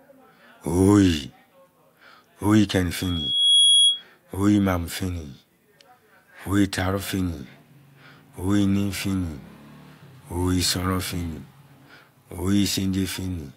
oyi, oyi keni feni, oyi maamu feni, oyi taaru feni, oyi nein feni, oyi sonron feni, oyi sindiye feni,